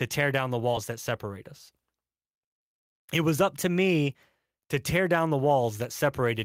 to tear down the walls that separate us. It was up to me to tear down the walls that separated